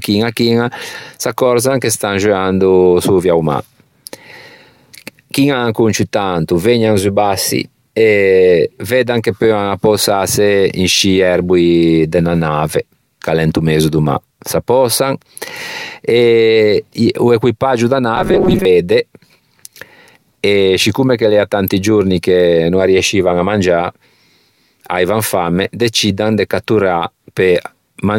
chiña, chiña, s'accòrzan che stan xeuando sovia a-o mâ. Chiñan ancon ciù tanto, vëgnan zu bassi e veddan che peuan appösâse in scî erboi de unna nave ch'a l'é into mezo do mâ. S'appösan e i o equipaggio da nave o î vedde e scicomme che l'ea tanti giorni che no arriescivan à mangiâ, aivan famme, deciddan de catturâ pe